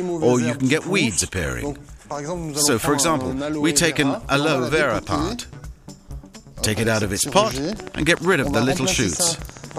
or you can get weeds appearing. So, for example, we take an aloe vera plant, take it out of its pot, and get rid of the little shoots.